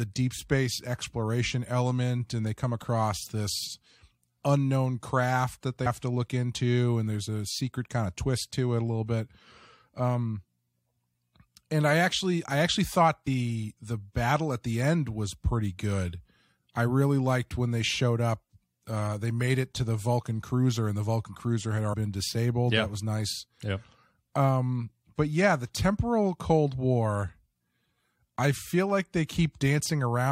deep space exploration element, and they come across this unknown craft that they have to look into, and there's a secret kind of twist to it a little bit. Um, and I actually I actually thought the the battle at the end was pretty good. I really liked when they showed up. Uh, they made it to the Vulcan cruiser, and the Vulcan cruiser had already been disabled. Yep. That was nice. Yeah. Um, but yeah, the temporal Cold War. I feel like they keep dancing around